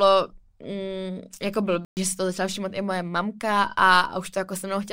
bylo mm, jako blbý, že se to začala všimnout i moje mamka a, a už to jako se mnou chtěla